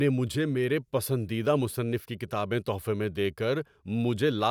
نے مجھے میرے پسندیدہ مصنف کی کتابیں تحفے میں دے کر مجھے